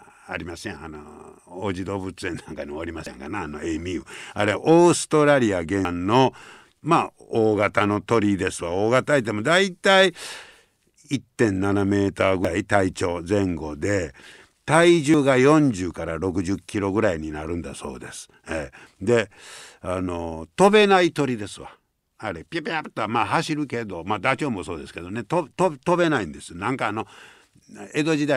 ありませんあの王子動物園なんかにもおりませんがなあのエミューあれオーストラリア原産のまあ大型の鳥ですわ大型いても大体1.7メーターぐらい体長前後で体重が40から60キロぐらいになるんだそうです。えー、であの飛べない鳥ですわ。あれピュピュッとまあ走るけどまあダチョウもそうですけどね飛べないんです。なんかあの江戸時代